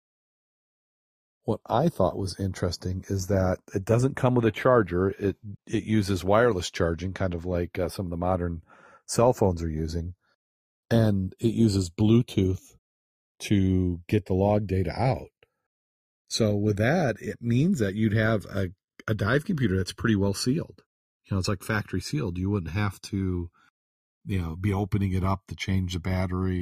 What I thought was interesting is that it doesn't come with a charger. It it uses wireless charging, kind of like uh, some of the modern cell phones are using, and it uses Bluetooth to get the log data out. So with that, it means that you'd have a a dive computer that's pretty well sealed. You know, it's like factory sealed. You wouldn't have to, you know, be opening it up to change the battery